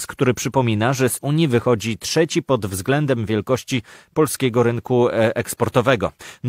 który przypomina, że z Unii wychodzi trzeci pod względem wielkości polskiego rynku e, eksportowego.